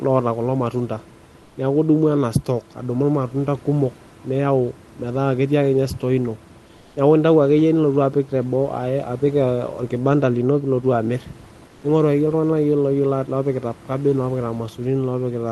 oota kulo matunda ningoru stocks kumok metaa ketii ake ninye sitoo ino, neeku nitayu Ake niyau enkibanda ino nilotu amirr ningoru iltung'ana loopikita irmasurin, irnyanya